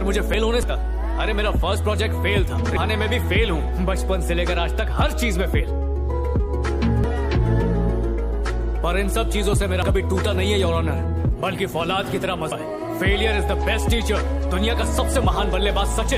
मुझे फेल होने लगता अरे मेरा फर्स्ट प्रोजेक्ट फेल था निभाने में भी फेल हूँ बचपन से लेकर आज तक हर चीज में फेल पर इन सब चीजों से मेरा कभी टूटा नहीं है योर ऑनर बल्कि फौलाद की तरह मजबूत हुआ है failure is the best teacher दुनिया का सबसे महान बल्लेबाज सचिन